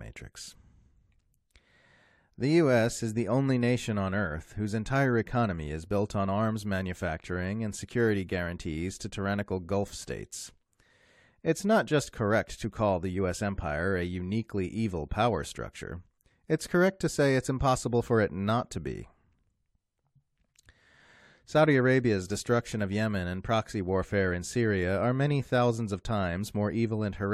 matrix. The U.S. is the only nation on Earth whose entire economy is built on arms manufacturing and security guarantees to tyrannical Gulf states. It's not just correct to call the U.S. empire a uniquely evil power structure, it's correct to say it's impossible for it not to be. Saudi Arabia's destruction of Yemen and proxy warfare in Syria are many thousands of times more evil and